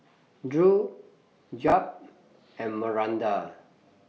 Drew Jep and Maranda